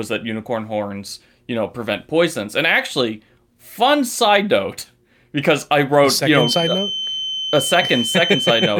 was that unicorn horns, you know, prevent poisons. And actually, fun side note because I wrote, you know, side note? a second second side